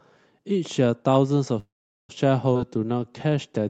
each year thousands of shareholder do not cash their